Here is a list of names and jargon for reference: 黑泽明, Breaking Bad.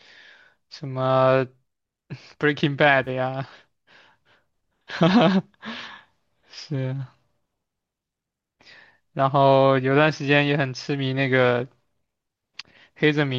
什么 《Breaking Bad》呀，哈哈 是，然后有段时间也很痴迷那个黑泽明